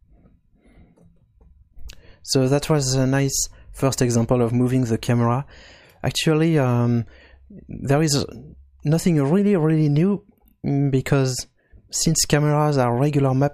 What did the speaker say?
So that was a nice first example of moving the camera. Actually, um, there is nothing really, really new mm, because since cameras are regular map